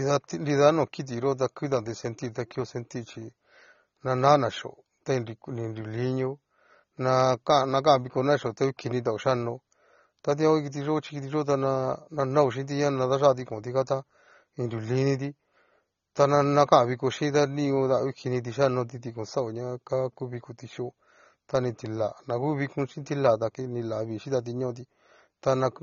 Nrida nridakiti no kiti yo'o ta kutanti sentir ta ku tan mio sentir chí na nana xio ta ni ku nru linio, na kan viko na chio ta ngukinio xikanó, ta dikuan ngo kitiyochí kitiyo na naho chinti ña na dayati kon tikata ni nru lin niti ta na kan viko chínti ta nio xhikanoti dikon xao ña ku vikoti xhio ta ni tila na ho vikon chin tila ta kini la vii xhitati ñoti ta na